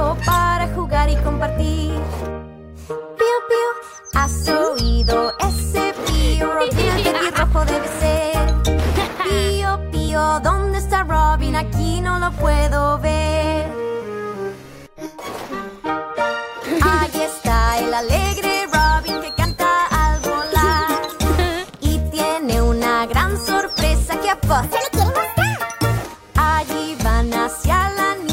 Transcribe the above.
para jugar y compartir. Piu, piu, has oído ese pío, rojo debe ser. aquí no lo puedo ver. Ahí está el alegre Robin que canta al volar. Y tiene una gran sorpresa que a Buster le quiere mostrar. Allí van hacia la